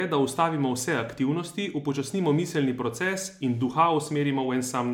da ustavimo vse aktivnosti, upočasnimo miselni proces in duha usmerimo v en sam